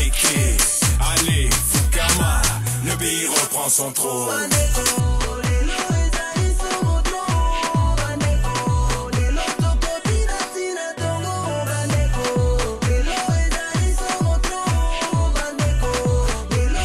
infecté. Allez, Fukama, le pays reprend son trône.